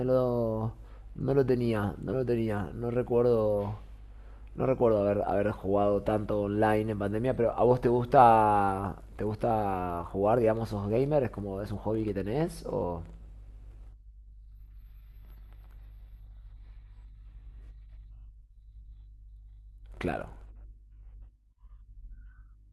lo, no lo tenía, no lo tenía. No recuerdo, no recuerdo haber, haber jugado tanto online en pandemia, pero ¿a vos te gusta, te gusta jugar, digamos, sos gamer? ¿Es como, es un hobby que tenés? O, claro,